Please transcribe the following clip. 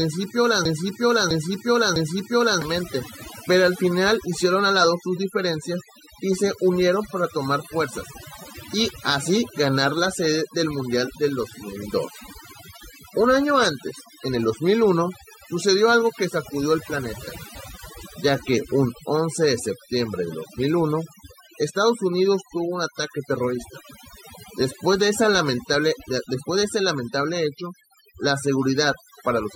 independientemente, pero al final hicieron al lado sus diferencias y se unieron para tomar fuerzas, y así ganar la sede del Mundial del 2002. Un año antes, en el 2001, sucedió algo que sacudió el planeta, ya que un 11 de septiembre de 2001, Estados Unidos tuvo un ataque terrorista. Después de, después de ese lamentable hecho, la seguridad para los